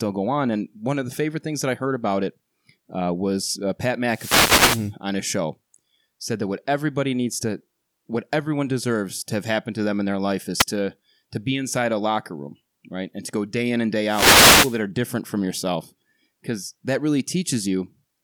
still go on and one of the favorite things that I heard about it uh, was uh, Pat McAfee mm-hmm. on his show said that what everybody needs to, what everyone deserves to have happened to them in their life is to to be inside a locker room, right, and to go day in and day out with people that are different from yourself, because that really teaches you